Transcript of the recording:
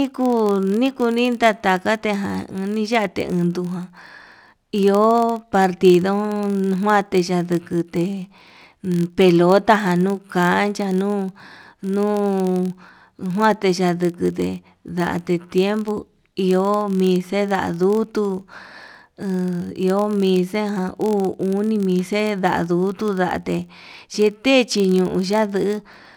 Nikuu nikuu nitakate jan uniyate unduján iho partido, njuante yadukute pelota nu cancha nuu nuu njuante yandukute yate tiempo iho mixe nda ndutuu, he ihoo mixejan uu oni mixe'e ndadutu ndate chiche tiñon yaduu